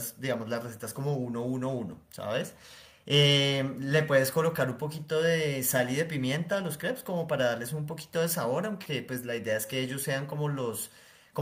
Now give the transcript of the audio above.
digamos, las recetas como uno uno uno ¿sabes? Eh, le puedes colocar un poquito de sal y de pimienta a los crepes como para darles un poquito de sabor, aunque pues la idea es que ellos sean como los, como